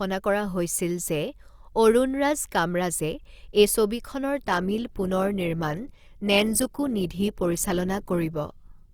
ঘোষণা কৰা হৈছিল যে অৰুণৰাজ কামৰাজে এই ছবিখনৰ তামিল পুনৰ নিৰ্মাণ 'নেনজুকু নিধি' পৰিচালনা কৰিব।